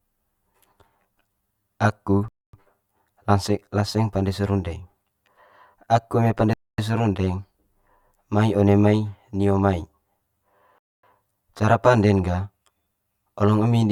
aku lase laseng pande serundeng, aku eme pande serundeng mai one mai nio mai. Cara pande'n gah olong emi